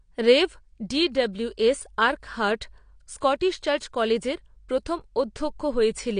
রেভ, D W, S, Urquhart, Scottish Church কলেজএর প্রথম, অধ্যক্ষ হয়েছিলেন